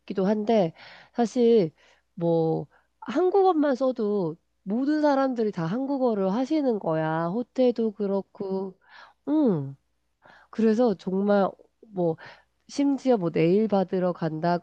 한데, 사실 뭐 한국어만 써도 모든 사람들이 다 한국어를 하시는 거야. 호텔도 그렇고, 음. 그래서 정말 뭐 심지어 뭐 네일 받으러 간다거나